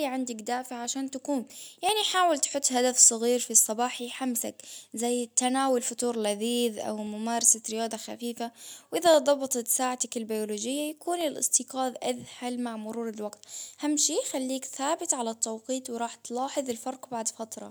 عندك دافع عشان تقوم، يعني حاول تحط هدف صغير في الصباح يحمسك ،زي تناول فطور لذيذ ،أو ممارسة رياضة خفيفة، وإذا ضبطت ساعتك البيولوجية ،يكون الإستفاظ أسهل حل مع مرور الوقت، أهم شي خليك ثابت على التوقيت ،وراح تلاحظ الفرق بعد فترة.